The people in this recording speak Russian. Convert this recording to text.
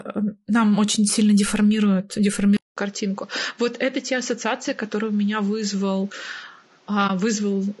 нам очень сильно деформируют, деформируют картинку. Вот это те ассоциации, которые у меня вызвал а, вызвал,